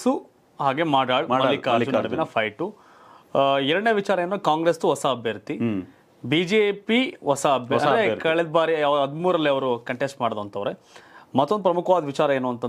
ಹಾಗೆ ಮಾಡಾಳ್ ಮಲ್ಲಿಕಾರ್ಜುನ್ ನಡುವಿನ ಫೈಟು ಎರಡನೇ ವಿಚಾರ ಏನೋ ಕಾಂಗ್ರೆಸ್ ಹೊಸ ಅಭ್ಯರ್ಥಿ ಬಿಜೆಪಿ ಹೊಸ ಅಭ್ಯರ್ಥಿ ಕಳೆದ ಬಾರಿ ಹದಿಮೂರಲ್ಲಿ ಅವರು ಕಂಟೆಸ್ಟ್ ಮಾಡಿದಂಥವ್ರೆ ಮತ್ತೊಂದು ಪ್ರಮುಖವಾದ ವಿಚಾರ ಏನು ಅಂತಂದ್ರೆ